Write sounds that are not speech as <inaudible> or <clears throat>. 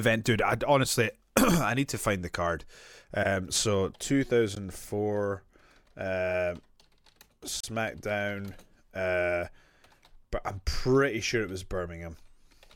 event, dude, i honestly, <clears throat> I need to find the card. Um, so 2004. Uh, SmackDown. Uh, but I'm pretty sure it was Birmingham.